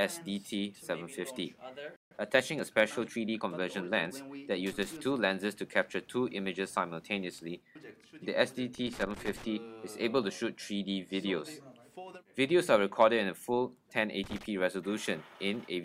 SDT750, attaching a special 3D conversion lens that uses two lenses to capture two images simultaneously. The SDT750 is able to shoot 3D videos. Videos are recorded in a full 1080p resolution in